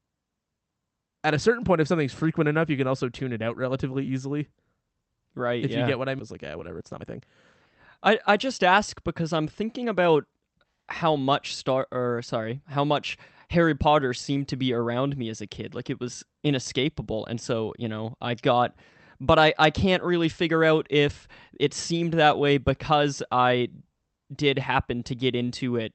at a certain point, if something's frequent enough, you can also tune it out relatively easily. Right. If yeah. you get what I was like, yeah, whatever, it's not my thing. I, I just ask because I'm thinking about how much star or sorry, how much Harry Potter seemed to be around me as a kid. Like it was inescapable. And so, you know, I got but I, I can't really figure out if it seemed that way because I did happen to get into it